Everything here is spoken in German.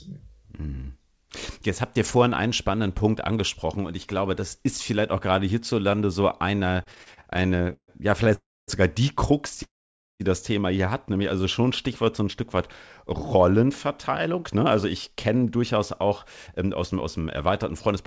zu nehmen. Mm. Jetzt habt ihr vorhin einen spannenden Punkt angesprochen und ich glaube, das ist vielleicht auch gerade hierzulande so eine, eine, ja, vielleicht sogar die Krux, die das Thema hier hat, nämlich also schon Stichwort so ein Stück weit Rollenverteilung. Ne? Also ich kenne durchaus auch ähm, aus, dem, aus dem erweiterten